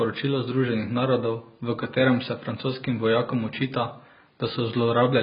poročilu Združenih narodov, v katerem se francoskim vojakom očita, da so zlorabljali